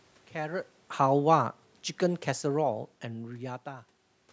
Carrot Halwa Chicken Casserole and Raita